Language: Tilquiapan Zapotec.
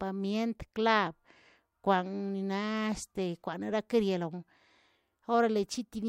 pamient, klab, kwannaꞌ este kwannarakeriel, orale chitini